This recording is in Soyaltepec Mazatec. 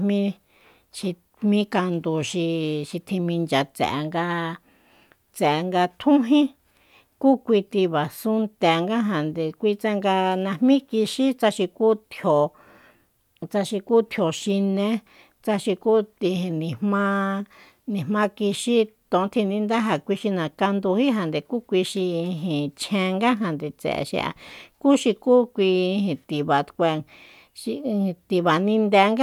najmí xi mi kandu xi tjiminchya tse'e nga- tse nga tjúnjí ku kui tiba súntengajande kui tsa najm'i kixí tsa xukú tjio tsa xuku tjio xiné tsa xukú ijin nijma- nijma kixíton tjinindá ja kui xi kandujíjande ja kui xi ijin chjengajande tse xi'a ku xuku kui tibatkue tiba ninde nga